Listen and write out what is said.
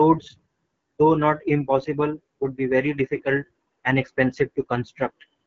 roads, though not impossible, would be very difficult and expensive to construct.